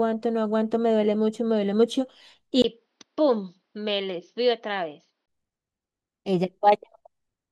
aguanto, no aguanto, me duele mucho, me duele mucho, y pum, me les fui otra vez. Ella